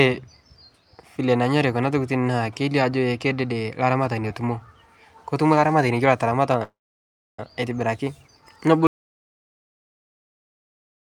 ore vile nanyorie Kuna tokitin kelio ake Ajo kedede eno oloramatani otaramata aitobiraki neramat